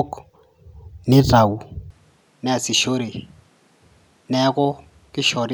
netau neasishoreki, neaku kishori